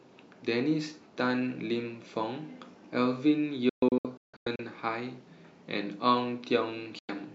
Dennis Tan Lip Fong Alvin Yeo Khirn Hai and Ong Tiong Khiam